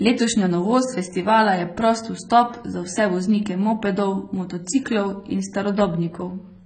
Letošnja novost festivala je prost vstop za vse voznike mopedov, motociklov in starodobnikov.